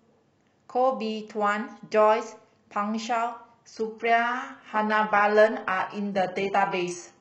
Koh Bee Tuan Joyce Pan Shou Suppiah Dhanabalan are in the database